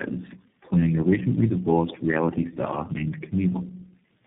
Says, playing a recently divorced reality star named Camille.